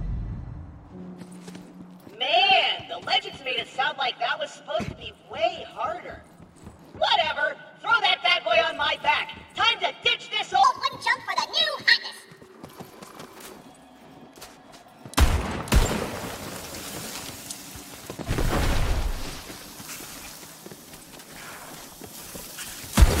like that was